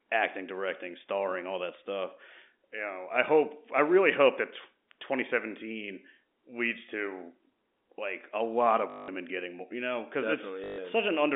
acting, directing, starring, all that stuff. You know, I hope, I really hope that 2017 leads to like a lot of women getting more, you know, because it's yeah. such an